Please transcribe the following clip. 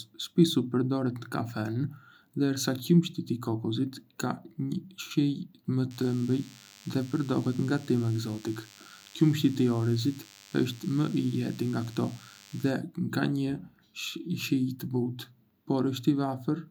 shpissu përdoret në kafene, ndërsa qumështi i kokosit ka një shije më të ëmbël dhe përdoret në gatime ekzotike. Qumështi i orizit është më i lehti nga ktò dhe ka një shije të butë, por është i varfër